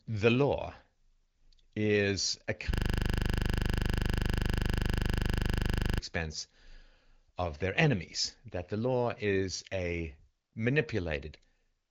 the law is a kind expense of their enemies, that the law is a manipulated